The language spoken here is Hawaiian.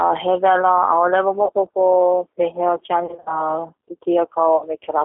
he wela 'a'ole au maopopo pehea ke 'anila i keia kau me kela